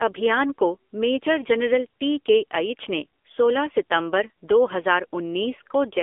अभियान को major general T K H ने सोलह सितम्बर, दो हजार उन्नीस को